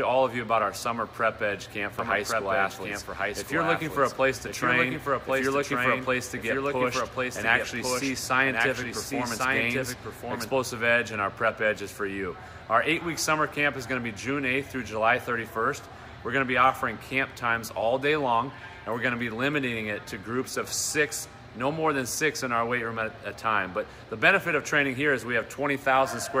all of you about our Summer Prep Edge Camp for high school athletes. If you're looking for a place to train, if you're looking for a place to get pushed and actually see scientific performance gains, Xplosive Edge and our Prep Edge is for you. Our eight-week summer camp is going to be June 8th through July 31st. We're going to be offering camp times all day long, and we're going to be limiting it to groups of six no more than six in our weight room at a time. But the benefit of training here is we have 20,000 square